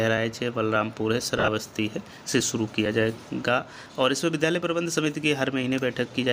बहराइच है बलरामपुर है श्रावस्ती है से शुरू किया जाएगा और इसमें विद्यालय प्रबंध समिति की हर महीने बैठक की